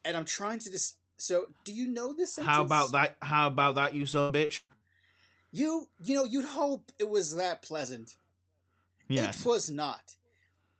And I'm trying to just. So, do you know this sentence? How about that? How about that, you some bitch? You, you know, you'd hope it was that pleasant. Yes. It was not.